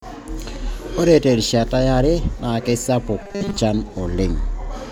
Ore terishata yare naa keisapuk enchan oleng